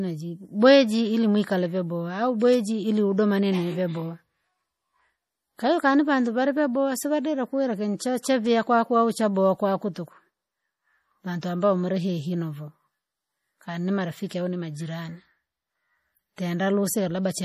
na jii boya ji ili kwikale vyabaha, boya jii ili udomanye neye kwahiyo kanivantu vari vyaboha sivari dira kukuwira chaviha au kwaku au caboha kwaku tuku vantu ambao muri hehi novo kani marafiki au nimajirani tenda husikira